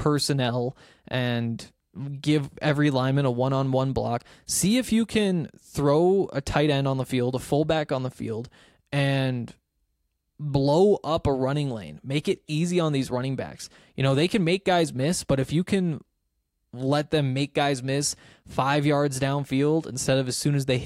personnel and give every lineman a one on one block. See if you can throw a tight end on the field, a fullback on the field, and blow up a running lane. Make it easy on these running backs. You know, they can make guys miss, but if you can let them make guys miss five yards downfield instead of as soon as they